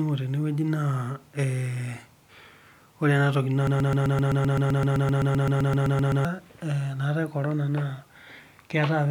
teneweji naa ore enatoki naa enaatae corona naa keatae apa